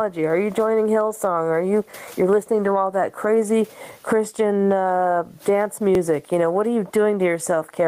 Are you joining Hillsong? Are you you're listening to all that crazy Christian uh, dance music? You know what are you doing to yourself,